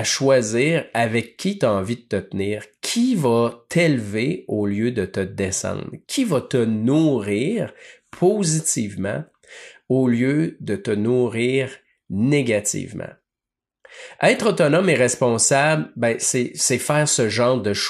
à choisir avec qui tu as envie de te tenir, qui va t'élever au lieu de te descendre, qui va te nourrir positivement au lieu de te nourrir négativement. Être autonome et responsable, ben, c'est faire ce genre de